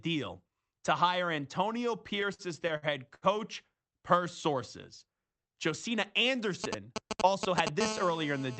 deal to hire Antonio Pierce as their head coach, per sources. Josina Anderson also had this earlier in the day